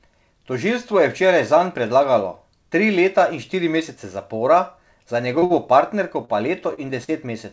Tožilstvo je včeraj zanj predlagalo tri leta in štiri mesece zapora, za njegovo partnerko pa leto in deset